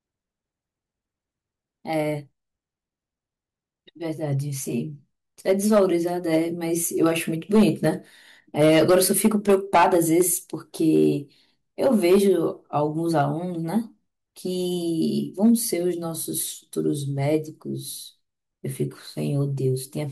é. Verdade, sim. É desvalorizada, é, mas eu acho muito bonito, né? É, agora eu só fico preocupada às vezes porque eu vejo alguns alunos, né, que vão ser os nossos futuros médicos. Eu fico, Senhor Deus, tenha